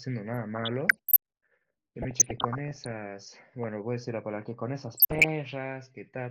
haciendo nada malo. Y me dice que con esas, bueno, voy a decir la palabra, que con esas perras, que ta,